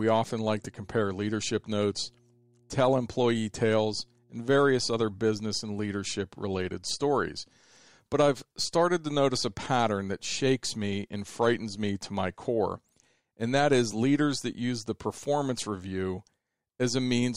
we often like to compare leadership notes, tell employee tales, and various other business and leadership related stories but I've started to notice a pattern that shakes me and frightens me to my core, and that is leaders that use the performance review as a means